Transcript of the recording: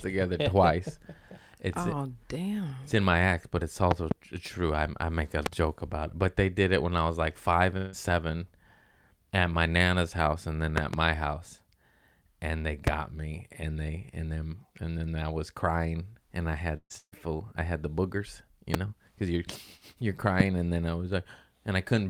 together twice, it's oh in, damn! It's in my act, but it's also tr- true. I I make a joke about it, but they did it when I was like five seven, at my nana's house, and then at my house, and they got me, and they and then and then I was crying, and I had sniffle, I had the boogers, you know, because you're you're crying, and then I was like and I couldn't